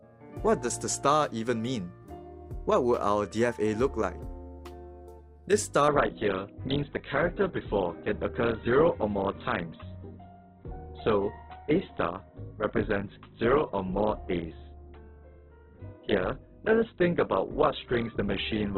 What does the star even mean? What would our DFA look like? This star right here means the character before can occur 0 or more times. So, A star represents 0 or more A's. Here, let us think about what strings the machine